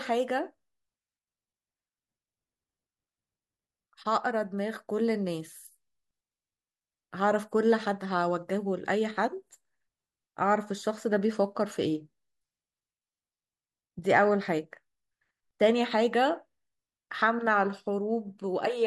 حاجة هقرا دماغ كل الناس هعرف كل حد هوجهه لأي حد أعرف الشخص ده بيفكر في ايه دي أول حاجة تاني حاجة همنع الحروب وأي